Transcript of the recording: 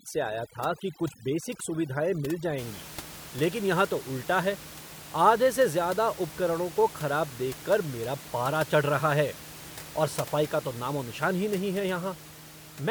से आया था कि कुछ बेसिक सुविधाएँ मिल जाएँगी लेकिन यहाँ तो उल्टा है। आधे से ज़्यादा उपकरणों को खराब देख कर मेरा पारा चढ़ रहा है। और सफ़ाई का तो नामो निशान ही नहीं है यहाँ। मैं